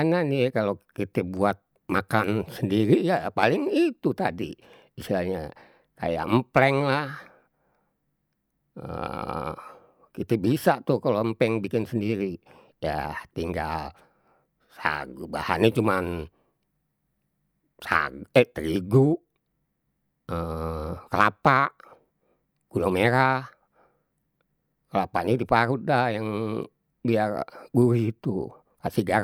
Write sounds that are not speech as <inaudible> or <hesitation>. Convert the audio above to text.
jajanan ye, kalo kite buat makan sendiri, ya paling itu tadi. Misalnye kayak empleng lah, <hesitation> kite bisa tuh kalau empeng bikin sendiri, ya tinggal sagu bahannye cuman sagu eh terigu, <hesitation> kelapa, gulung merah, kelapanye diparut dah yang biar gurih itu, kasih garem